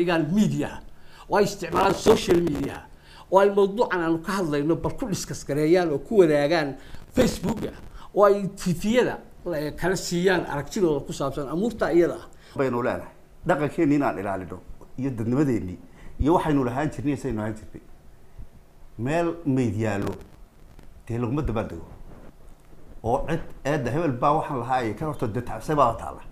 mediaha oo ay isticmaalaan social mediaha oo ay mawduucan aanu ka hadlayno bal ku dhiskasgareeyaan oo ku wadaagaan facebooka oo ay tifiyada kala siiyaan aragtidooda ku saabsan amuurtaa iyada ah baynu leenahay dhaqankeenni inaan ilaalino iyo dadnimadeennii iyo waxaynu lahaan jirnay saynu ahaan jirnay meel mayd yaallo dee laguma dabaan oo cid eedda hebel baa waxaan lahaa ay ka horto detacsebaada taala